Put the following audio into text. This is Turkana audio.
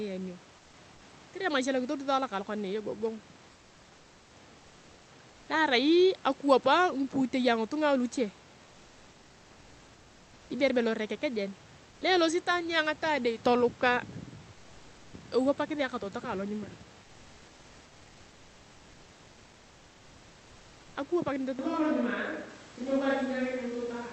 iyanio. Kotere emaisha loa kitorit sua alokalokol egogong lo arai akiwap ngiputei loa ngitunga aluche ibere be loreke kejea lo elosi itaan nia ngatadei toluka ewapakisi ayong ka totokang alonyuma, kiwapakinet sua alonyuma tonyou akinyang akinyam totokang